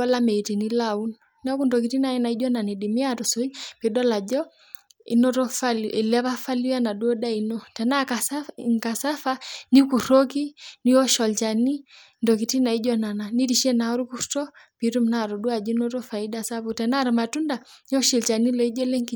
lamei tenilo aun, naaku ntokitin nai naijo nena eidimi aatusuj piidol ajo inoto valio, eilepa valio enaduo indaa ino, tenaa nkasafa, nikuroki, niwuosh olcheni, ntokitin naijo nena, nirishe naa orkurto piitum naa atodua ajo inoto efaida sapuk, tenaa ormatunda niwuosh olchani laijo le